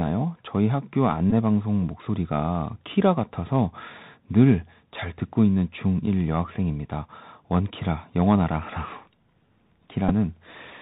저희 학교 안내방송 목소리가 키라 같아서 늘 잘 듣고 있는 중1 여학생입니다. 원키라, 영원하라. 라고 키라는